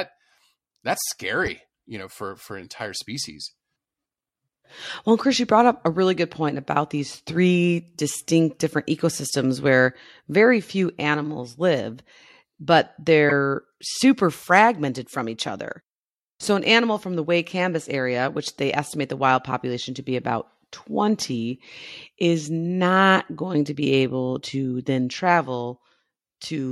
that's scary, you know, for for entire species. Well, Chris, you brought up a really good point about these three distinct different ecosystems where very few animals live, but they're super fragmented from each other. So, an animal from the Way Kambas area, which they estimate the wild population to be about 20 is not going to be able to then travel to